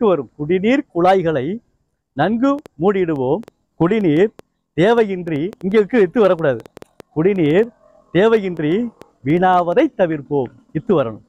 வரும் குடிநீர் குழாய்களை நன்கு மூடிடுவோம் குடிநீர் தேவையின்றி இங்கிருக்கு இத்து வரக்கூடாது குடிநீர் தேவையின்றி வீணாவதை தவிர்ப்போம் இத்து வரணும்